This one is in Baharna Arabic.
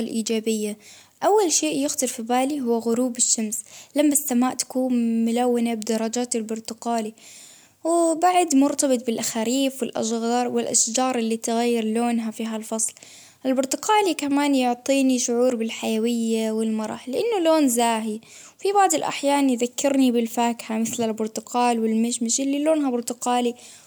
الايجابية. اول شيء يخطر في بالي هو غروب الشمس. لما السماء تكون ملونة بدرجات البرتقالي. وبعد مرتبط بالاخريف والاصغار والاشجار اللي تغير لونها في هالفصل. البرتقالي كمان يعطيني شعور والمرح لانه لون زاهي. في بعض الاحيان يذكرني بالفاكهة مثل البرتقال والمشمش اللي لونها برتقالي.